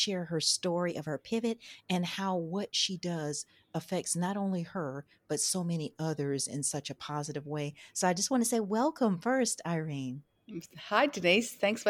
share her story of her pivot and how what she does affects not only her, but so many others in such a positive way. So I just want to say, welcome first, Irene. Hi, Denise. Thanks for